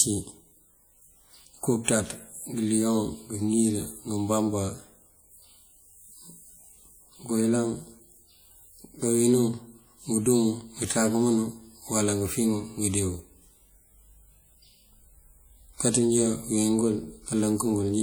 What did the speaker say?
ngënko pënţaţ, ngëliyoŋ, ngëŋil, ngëbambaŋ. Ngëko yëlank ngëwínu wank kawínu undumu unţankëbinú uwala ngëfíŋu ngëndeewo kanţú uwín joo wín ngël kalënk